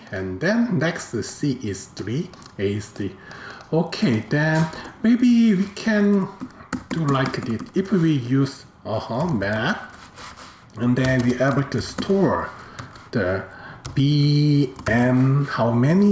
and then next C is 3 A is 3 okay then maybe we can do like this if we use uh-huh map and then we able to store the B M how many